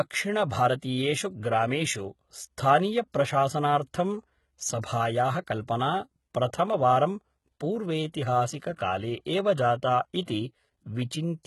दक्षिणभारतीयेषु ग्रामेषु स्थानीयप्रशासनार्थं, सभायाः कल्पना प्रथमवारं पूर्वेतिहासककाले एव जाता इति विचिन्त्यते।